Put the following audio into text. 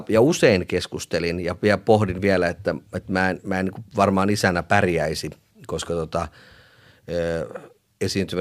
ja usein keskustelin ja, ja pohdin vielä, että, että mä en, mä en niin varmaan isänä pärjäisi, koska tota, esiintyvän esiintyvänä